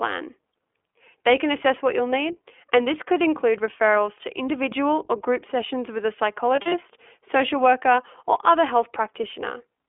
plan. They can assess what you'll need, and this could include referrals to individual or group sessions with a psychologist, social worker, or other health practitioner.